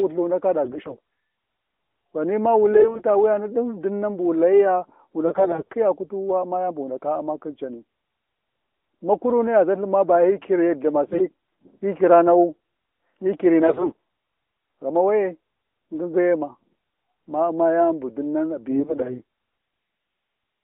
Wulthu ma ya ndaka ɗa gyishau, ghani ma wu layi wita wuyani ɗin dinnan buwu layiya wu ndaka ɗa khiya kutuma, wo Umma yani, buwu ndaka U’mma khin cani, makurumima ya zalthin ba hyi kiri Lthimyasi, hyi kiraa nawu, hyi kiri nasin, ghana we-e ngingiyema ima Umma yani budinnan a biyinu ɗahyi.